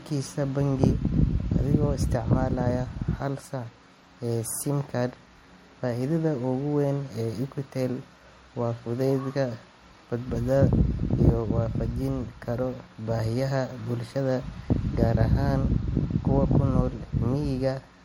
akoonkiisa bangi adigoo isticmaalaya hal SIM card. Faa’iidada ugu weyn ee Equitel waa fudaydka, badbaadada iyo in la waafajin karo baahiyaha bulshada, gaar ahaan kuwa ku nool miyiga